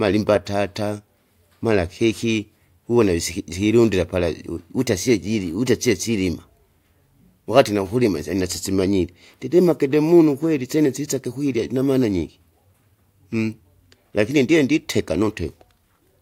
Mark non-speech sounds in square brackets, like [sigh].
mala imbatata [noise] mala keki, uwona isiki isikilundila pala iwi wita sie jili wita sie silima, [noise] wakati naukulima syana sisimanyire, ndidimake demunu kweli isyene sisake kuirya inamana nyingi, [noise] [hesitation] lakini ndye nditeka nuntego,